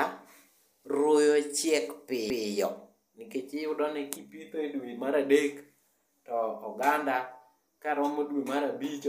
ruyo chiek piyo nikech iyudo ni kipitho e dwe mar adek to oganda karomo dwe mar abich